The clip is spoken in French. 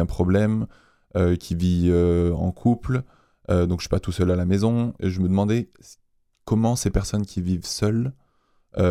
problème, euh, qui vit euh, en couple, donc je suis pas tout seul à la maison. Et je me demandais comment ces personnes qui vivent seules